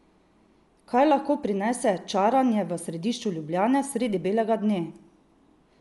Kaj lahko prinese čaranje v središču Ljubljane sredi belega dne?